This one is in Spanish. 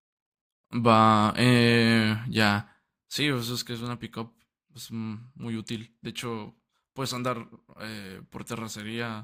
Va, eh, ya. Sí, pues es que es una pickup pues, mm, muy útil. De hecho, puedes andar eh, por terracería,